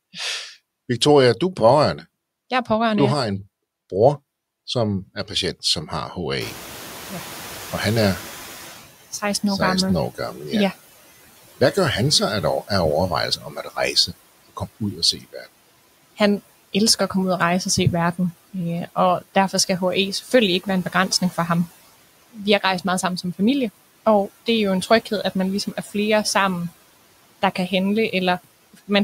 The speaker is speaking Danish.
Victoria, du er pårørende. Jeg er pårørende, Du ja. har en bror, som er patient, som har HA. Ja. Og han er 16 år 16 gammel. år gammel, ja. ja. Hvad gør han så af overvejelser om at rejse og komme ud og se verden? Han elsker at komme ud og rejse og se verden, øh, og derfor skal HA selvfølgelig ikke være en begrænsning for ham. Vi har rejst meget sammen som familie, og det er jo en tryghed, at man ligesom er flere sammen, der kan handle, eller man